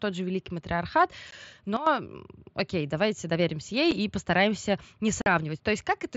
тот же великий матриархат. Но, окей, давайте доверимся ей и постараемся не сравнивать. То есть как это